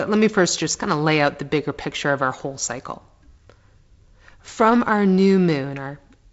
let me first just kind of lay out the bigger picture of our whole cycle. From our new moon, our